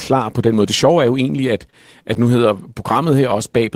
klar på den måde. Det sjove er jo egentlig, at, at nu hedder programmet her også Babels